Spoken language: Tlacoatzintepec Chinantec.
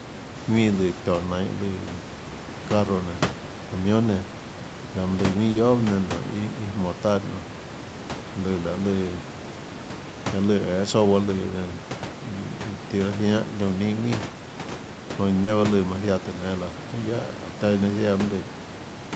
ðuinà lùã tióhå nainhå lùã carro nenã camion nenã laå manã lùã ðuinà guiohà nenã nionê iâ iâ jmonå taâ nionê lùã laê lùãlaê lùã æê tsouã baâ lùã nenã iâ tiã raâ zianhâ liónã neinâ ðuinà onã iã nenã bahâ lùã manã ziaãtùhå nénâ laã guiaâ jánhå taã iã nenã ziaã mønâ lùã